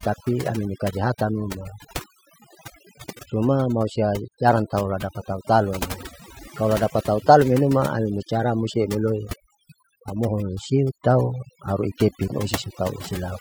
tapi amiukajahatan juma malusia jarang tahu ladapat tautalu kalo adapat tautalu iume manibicaam musti ne luloi amohon luisiu tahu aurei kepin osesi